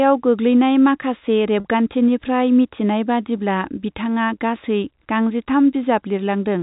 गोग्लैनाय माखासे रेबगान्थि निफ्राय मिथिनाय बादिब्ला बिथाङा गासै गांजिथाम बिजाब लिरलांदों.